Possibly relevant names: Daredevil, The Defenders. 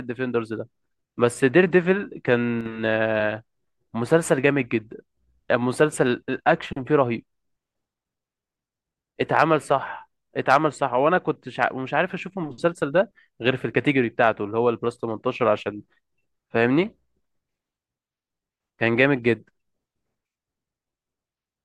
الديفندرز ده بس دير ديفل كان آه، مسلسل جامد جدا آه، مسلسل الاكشن فيه رهيب اتعمل صح اتعمل صح وانا كنت شع... مش عارف اشوف المسلسل ده غير في الكاتيجوري بتاعته اللي هو البلس 18 عشان فاهمني كان جامد جدا